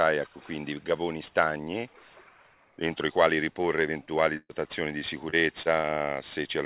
kayak, quindi gavoni stagni, dentro i quali riporre eventuali dotazioni di sicurezza se ci